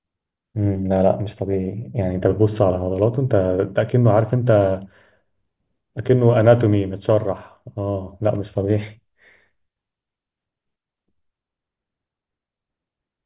مم، لا لا مش طبيعي يعني انت بتبص على عضلاته انت ده اكنه عارف انت اكنه اناتومي متشرح اه لا مش طبيعي